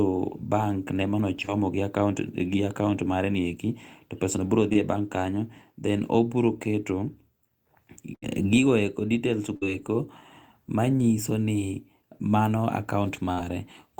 bank ne mane ochomo gi account ne mare ni eki to pesa no biro dhi e bank kanyo then obiro keto gigo eko details manyiso ni mano account mare